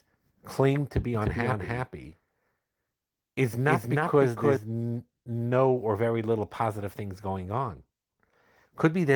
claimed to be unhappy, is not because there's n- no or very little positive things going on. Could be there's